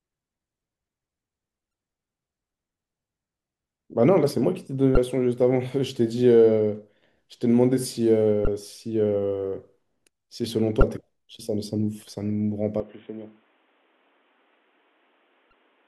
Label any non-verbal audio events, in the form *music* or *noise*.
Bah non, là, c'est moi qui t'ai donné situation juste avant. *laughs* Je t'ai dit, euh, je t'ai demandé si, euh, si, euh, si selon toi, la technologie, ça, ne- ça nous, ça nous rend pas plus feignants.